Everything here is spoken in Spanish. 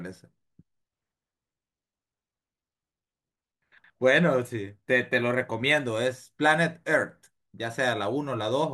Bueno, sí, te, te lo recomiendo. Es Planet Earth, ya sea la uno, la 2 o